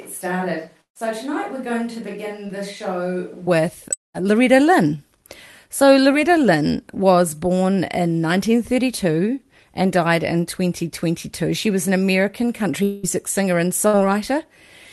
started. So, tonight we're going to begin the show with Loretta Lynn. So, Loretta Lynn was born in 1932 and died in 2022. She was an American country music singer and songwriter.